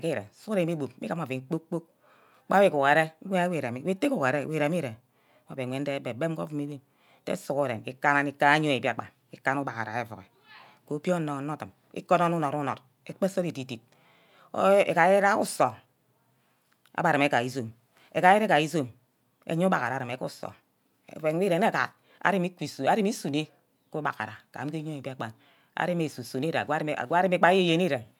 ire sughu igbon mugu-ugam oven kpor-kpok, gbe wu guhoren mmigaha wurem- wor itte uguhore we irem wor ire mme oven nde ebe-beb ke ovum gor nte sughuren ana-ikana ayo biakpan, ukanna ubaghara ke euuro, obinor nne odum kube onor unord unord ekpe nsort editdit agard ure usor abbe areme gai izome, egard ere gai izome eyeah udaghara areme ke usor, oven wor irene agad ari mme iku sunor, ari-mme isunor ke ubaghara ga yene biakpan, ari-mme esu-sunor ire, ago ari mme gbai eyen yen erear,